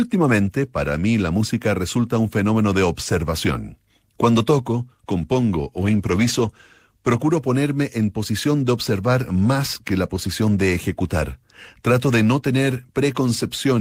Últimamente, para mí, la música resulta un fenómeno de observación. Cuando toco, compongo o improviso, Procuro ponerme en posición de observar más que la posición de ejecutar. Trato de no tener preconcepciones